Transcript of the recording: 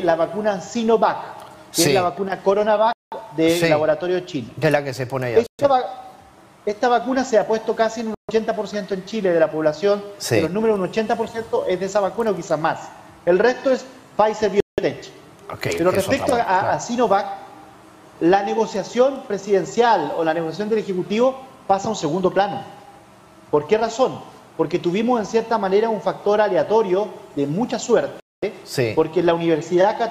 la vacuna Sinovac, que es la vacuna Coronavac del laboratorio chino. De la que se pone esta vacuna se ha puesto casi en un 80% en Chile de la población, el número números un 80% es de esa vacuna o quizás más. El resto es Pfizer Biotech. Pero respecto a, Sinovac, la negociación presidencial o la negociación del Ejecutivo pasa a un segundo plano. ¿Por qué razón? Porque tuvimos en cierta manera un factor aleatorio de mucha suerte, porque la Universidad